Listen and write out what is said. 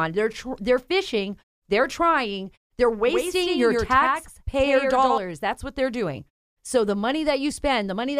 on. They're tr- they're fishing. They're trying. They're wasting your tax taxpayer dollars. That's what they're doing. So the money that you spend, the money